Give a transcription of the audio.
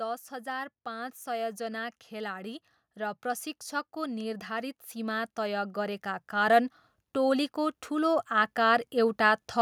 दस हजार पाँच सयजना खेलाडी र प्रशिक्षकको निर्धारित सीमा तय गरेका कारण टोलीको ठुलो आकार एउटा